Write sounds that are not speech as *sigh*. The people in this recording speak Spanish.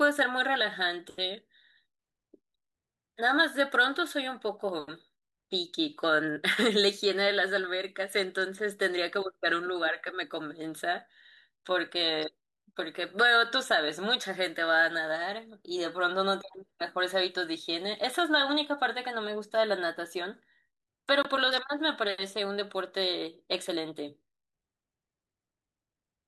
puede ser muy relajante. Nada más de pronto soy un poco picky con *laughs* la higiene de las albercas, entonces tendría que buscar un lugar que me convenza porque porque bueno, tú sabes, mucha gente va a nadar y de pronto no tiene los mejores hábitos de higiene. Esa es la única parte que no me gusta de la natación. Pero por lo demás me parece un deporte excelente.